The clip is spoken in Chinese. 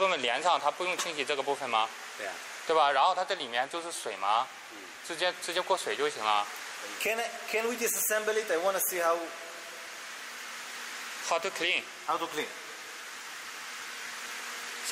部分连上，他不用清洗这个部分吗？对呀。对吧？然后它这里面就是水吗？直接直接过水就行了。Can I? Can we disassemble it? I want to see how. How to clean? How to clean? 小